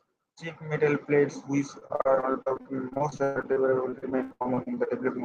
Cheap metal plates, which are the most durable, remain common in the developing